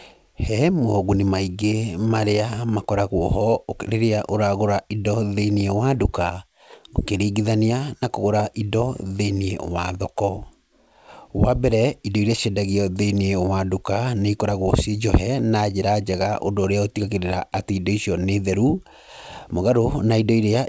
He moguni maingĩ marĩa makoragwo ho ũkĩ rĩrĩa ũragũra indo thĩinĩ wa nduka, ũkĩringithania na kũgũra indo thĩinĩ wa thoko, wa mbere indo iria ciendagio thĩinĩ wa nduka, nĩ ikoragwo cinjohe na njĩra njega ũndũ ũrĩa ũtigagĩrĩra atĩ indo icio nĩ theru, mũgaro na indo iria